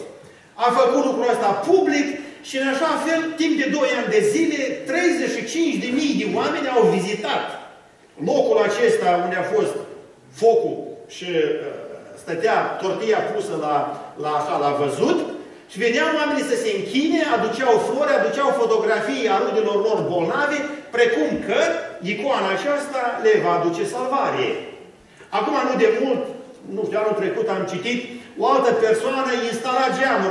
A făcut lucrul ăsta public și în așa fel, timp de 2 ani de zile, 35.000 de mii de oameni au vizitat locul acesta unde a fost focul și uh, stătea tortia pusă la, la, așa, la văzut și veneau oamenii să se închine, aduceau flori, aduceau fotografii a rudelor lor bolnavi, precum că icoana aceasta le va aduce salvare. Acum, nu de mult, nu știu, anul trecut am citit, o altă persoană instala geamuri